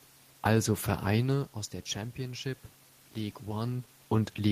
Also Vereine aus der Championship, League One und